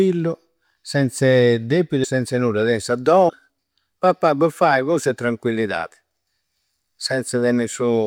senze deppidus e senze nudda. Tei sa dommu, pappai, buffai. Cussa è tranquillidadi. Senze tenni su.